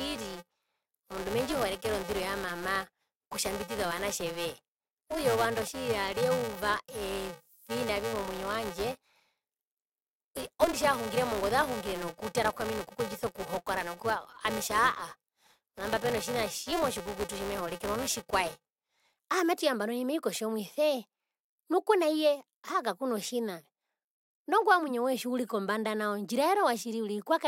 tjiiri omundu mendjihorekere ondiro yamama kutja mbitize ovanatje ve okutja eyuva ndo tjiri yari euva evi navi momwinyo wandje oondi tjahungire mongoze aahungire nokutara kwami nokukondjisa okuhokora noku ami etja aahaa pona mba peno tjina tjimwe otjikukutu tjimehorekerwa nu otjikwae, aahaa matuya nambano nai mei kotjomuise. nu kunaiye, aahaa kakuna tjina nu ongwae omwinyo woye tjiuri kombanda nao ndji raera owatjiri uriri